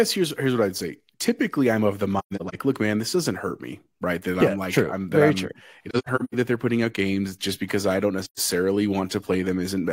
here's here's what I'd say. Typically, I'm of the mind that like, look, man, this doesn't hurt me, right? That yeah, I'm like, true. I'm that Very I'm, true. it doesn't hurt me that they're putting out games just because I don't necessarily want to play them isn't